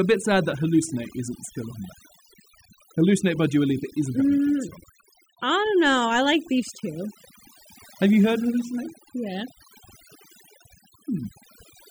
a bit sad that Hallucinate isn't still on there. Hallucinate by Dua Lipa is a very mm, good song. I don't know. I like these two. Have you heard Hallucinate? Yeah. Hmm.